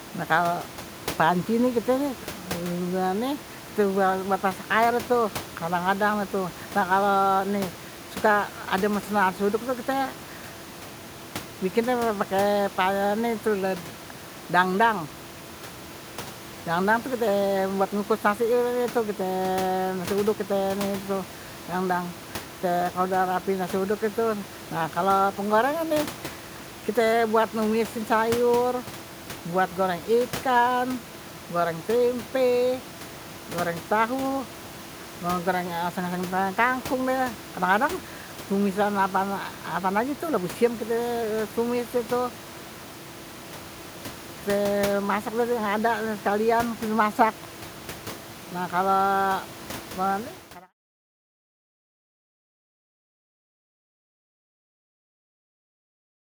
Kalau panci, kite buat masak aer tuh kadang-kadang. suka ada yang pesen nasi uduk, kita bikin pakai dang dang. Dang-dang itu kite ini in buat ngukus nasi uduk, kita kalo udah rapi nasi uduk. Kalau penggorengan, kita buat numisin sayur, buat goreng ikan, goreng tempe, goreng tahu, goreng oseng oseng kangkung. Kadang-kadang, tumisan apa lagi itu, labu siam kite tumis tu. Kite masak yang ada sekalian, kite masak. kadang kadang penggorengan, kite buat nyemur ayam, bisa juga nyemur ayam.